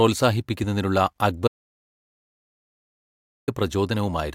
പ്രോത്സാഹിപ്പിക്കുന്നതിനുള്ള അക്ബറിന്റെ പ്രചോദനവുമായിരുന്നു